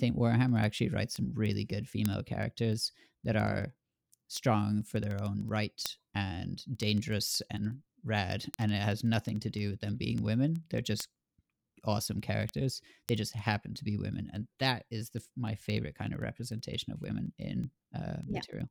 think Warhammer actually writes some really good female characters that are strong for their own right and dangerous and rad. And it has nothing to do with them being women. They're just awesome characters. They just happen to be women. And that is the, my favorite kind of representation of women in uh, yeah. material